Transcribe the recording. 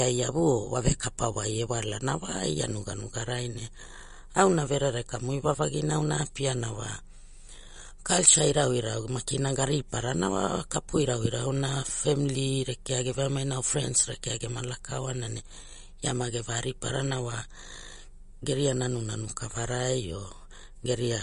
veaiavu or wavekapawai e walana wa ia nuganuga rai ne auna verere kamu iwavagina auna a apiana wa culture irauirau makina ga rparana wa kapu irauirau na famili rekea ge veamai na or friends rekera gema laka oana ne ia mage va riparana wa geria nanunanu kava rai or geria